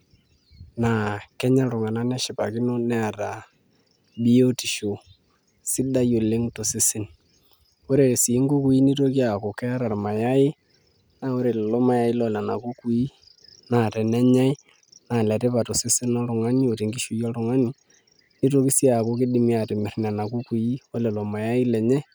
naa kenya iltung'anak neshipakino neeta biotisho sidai oleng' tosesen ore sii nkukui nitoki aaku keeta irmayaai naa ore lelo maayai le nena kukui naa tenenyai naa iletipat tosesen loltung'ani o tenkishui oltung'ani nitoki sii aaku kidimi aatimirr nena kukui o lelo mayai lenye